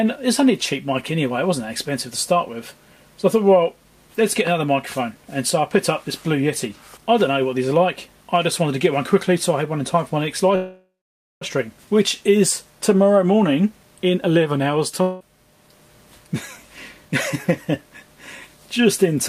And it's only a cheap mic anyway, it wasn't that expensive to start with. So I thought, well, let's get another microphone. And so I put up this Blue Yeti. I don't know what these are like. I just wanted to get one quickly so I had one in time for my next live stream, which is tomorrow morning in 11 hours' time. just in